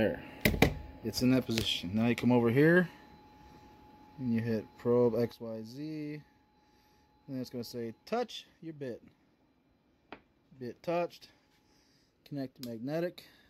there. It's in that position. Now you come over here. And you hit probe XYZ. And it's going to say touch your bit. Bit touched. Connect magnetic.